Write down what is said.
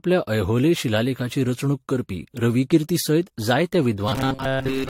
आपल्या ऐहोले शिलालेखाची रचणूक करपी रविकीर्तीसयत जायत्या विद्वानांक आश्रय दिलो.